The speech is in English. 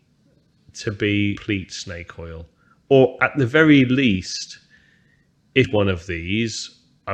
to be complete snake oil, or at the very least, if one of these,